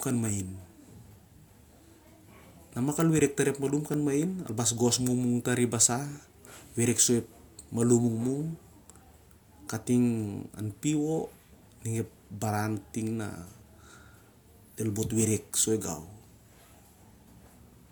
kha ahin. Na mah kal werik nais an mahin, al bos gos mungmung tari basa, werik ep malum kating an piu o. Kating onep baran na del werik i gau.